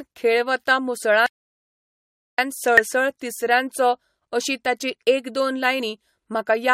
खेळ वता मुसळांचो सळसळ तिसऱ्यांचो अशी ताची एक दोन लायनी म्हाका